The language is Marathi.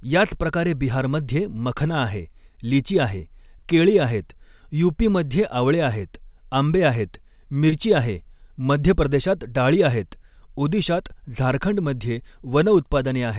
याच प्रकारे बिहारमध्ये मखना आहे, लीची आहे, केळी आहेत, यूपीमध्ये आवळे आहेत, आंबे आहेत, मिरची आहे, मध्य प्रदेशात डाळी आहेत, ओदिशात झारखंडमध्ये वनउत्पादने आहेत,